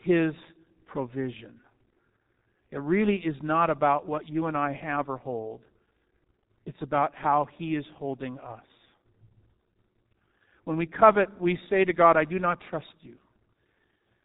His provision. It really is not about what you and I have or hold, it's about how He is holding us. When we covet, we say to God, I do not trust you.